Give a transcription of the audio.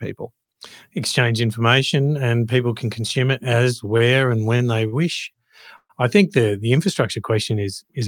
people. Exchange information and people can consume it as, where, and when they wish. I think the, the infrastructure question is, is